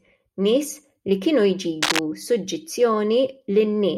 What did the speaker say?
nies li kienu jġibu suġġizzjoni lin-nies.